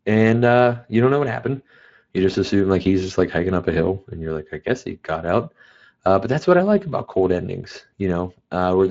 And uh, you don't know what happened. You just assume like he's just like hiking up a hill, and you're like, I guess he got out. Uh, but that's what I like about cold endings, you know, uh, where